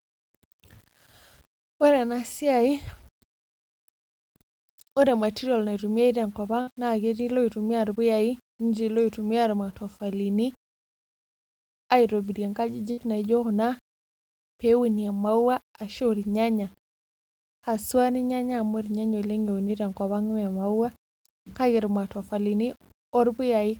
Ore ena siai ore material naitumiae te enkop ang naa ketii loitumia irpuyai netii loitumia irmatofalini aitobirie nkajijik naijo kuna pee eunie mauaa ashu irnyanya asua ninye irnyanya amu irnyanya euni te enkop ang mee mauaa kake irmatofalini or puyayi